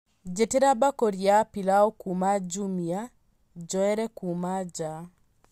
njĩtĩria bakũri ya pilau kuuma jumia njoere kuuma nja